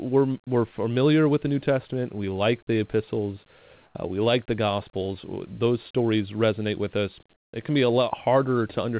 We're, we're familiar with the New Testament. We like the epistles. Uh, we like the Gospels. Those stories resonate with us. It can be a lot harder to